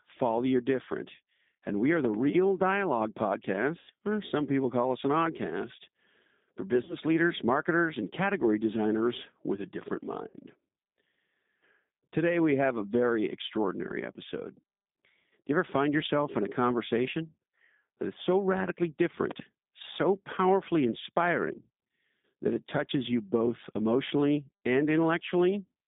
Follow Your Different. And we are the Real Dialogue Podcast, or some people call us an oddcast, for business leaders, marketers, and category designers with a different mind. Today we have a very extraordinary episode. Do you ever find yourself in a conversation that is so radically different, so powerfully inspiring, that it touches you both emotionally and intellectually?